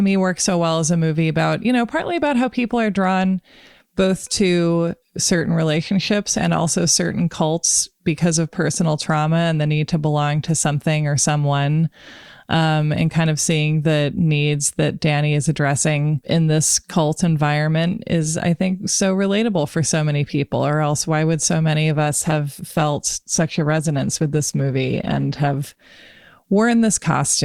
me works so well as a movie about you know partly about how people are drawn both to certain relationships and also certain cults because of personal trauma and the need to belong to something or someone. Um, and kind of seeing the needs that Danny is addressing in this cult environment is, I think, so relatable for so many people, or else why would so many of us have felt such a resonance with this movie and have worn this costume?